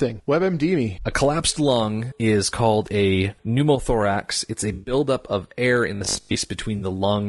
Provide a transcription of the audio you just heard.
thing. WebMD me. A collapsed lung is called a pneumothorax. It's a buildup of air in the space between the lung